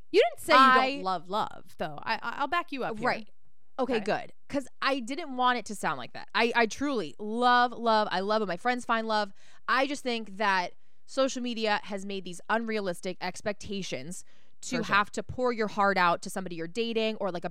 you didn't say I, you don't love love though. I I'll back you up. Here. Right. Okay, okay, good. Because I didn't want it to sound like that. I I truly love love. I love when my friends find love. I just think that social media has made these unrealistic expectations to sure. have to pour your heart out to somebody you're dating or like a